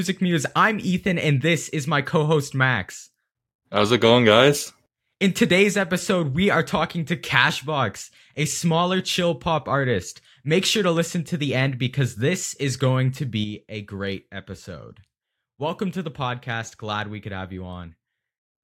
Music Muse. I'm Ethan, and this is my co host, Max. How's it going, guys? In today's episode, we are talking to Kashbocks, a smaller chill pop artist. Make sure to listen to the end because this is going to be a great episode. Welcome to the podcast. Glad we could have you on.